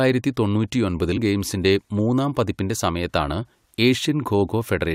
തൊള്ളായിരത്തി തൊണ്ണൂറ്റൊമ്പതിൽ, ഗെയിംസിന്റെ മൂന്നാം പതിപ്പിന്റെ സമയത്താണ് ഏഷ്യൻ ഖോ ഖോ ഫെഡറേഷൻ